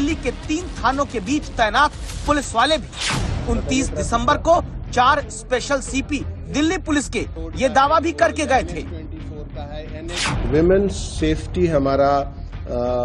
दिल्ली के तीन थानों के बीच तैनात पुलिस वाले भी 29 दिसंबर को चार स्पेशल सीपी दिल्ली पुलिस के ये दावा भी करके गए थे वेमेन्स सेफ्टी हमारा आ,